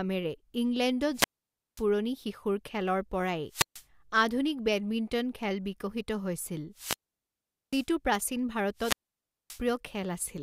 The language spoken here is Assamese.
নামেৰে ইংলেণ্ডত পুৰণি শিশুৰ খেলৰ পৰাই আধুনিক বেডমিণ্টন খেল বিকশিত হৈছিল, যিটো প্ৰাচীন ভাৰতত জনপ্ৰিয় খেল আছিল।